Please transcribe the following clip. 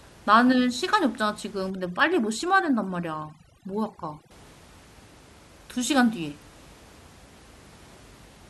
나는 시간이 없잖아, 지금. 근데 빨리 뭐 심어야 된단 말이야. 뭐 할까? 두 시간 뒤에.